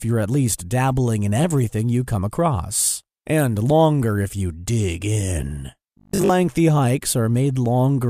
you're at least dabbling in everything you come across, and longer if you dig in. These lengthy hikes are made longer